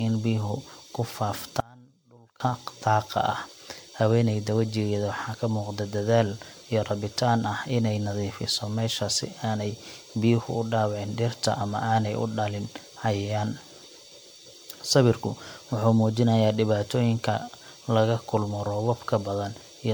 in biyuhu ku faaftaan dhulka daaqa ah. Haweeneyda wejigeeda waxaa ka muuqda dadaal iyo rabitaan ah inay nadiifiso meesha si aanay biyuhu u dhaawicin dhirta ama aanay u dhalin cayayaan. Sawirku wuxuu muujinayaa dhibaatooyinka laga kulmo roobabka badan iyo